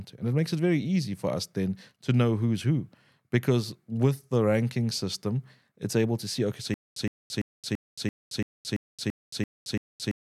to. And it makes it very easy for us then to know who's who because with the ranking system, it's able to see okay, so